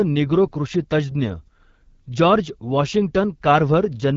Negro कृषितज्ज्ञ George Washington Carver